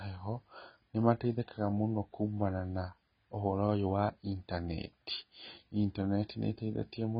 heho, nĩ mateithĩkaga mũno kuumana na ũhoro ũyũ wa intaneti, intaneti nĩ ĩteithĩtie